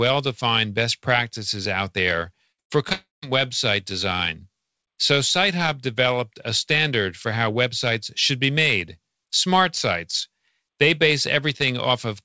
well defined best practices out there for custom website design. So, SiteHub developed a standard for how websites should be made smart sites. They base everything off of